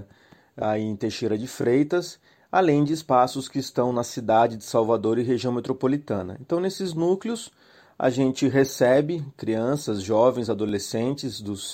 aí em Teixeira de Freitas, além de espaços que estão na cidade de Salvador e região metropolitana. Então, nesses núcleos, a gente recebe crianças, jovens, adolescentes dos